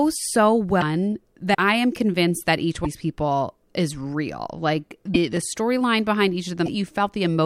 so well done that I am convinced that each one these people is real. Like the the storyline behind each of them, that you felt the